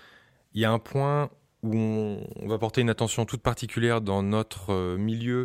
Il y a un point où on, va porter une attention toute particulière dans notre euh, milieu